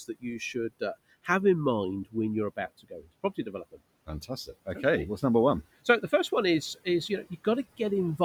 that you should uh, have in mind when you're about to go into property development. Fantastic. Okay, what's number one? So the first one is is you know you've got to get